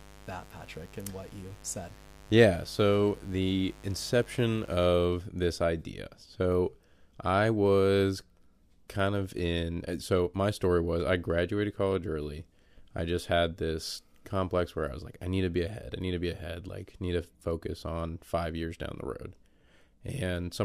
that, Patrick, and what you said. Yeah. So the inception of this idea. So I was kind of in. So my story was I graduated college early. I just had this complex where I was like, I need to be ahead. I need to be ahead. Like, need to focus on five years down the road. And